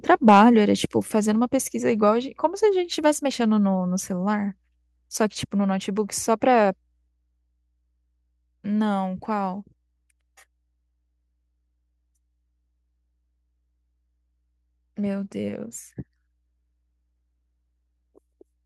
trabalho, era tipo fazendo uma pesquisa igual, a gen- como se a gente estivesse mexendo no, no celular, só que tipo no notebook, só pra. Não, qual? Meu Deus.